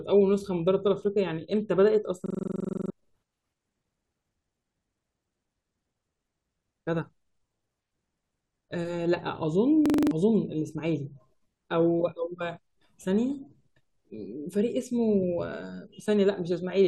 اول نسخه من دوري ابطال افريقيا يعني امتى بدات اصلا كده أه لا اظن اظن الاسماعيلي او او ثانيه فريق اسمه آه، ثانيه لا مش اسماعيلي